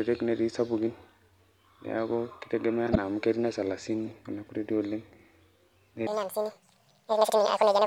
nkutiti netii sapukin, neeku ki tegemea enaa amu ketii nesalasini, kuna kutiti oleng, netii neamisini, netii nesitini aiko nejia.